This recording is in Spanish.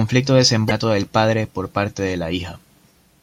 conflicto desemboca asesinato del padre por parte de la hija.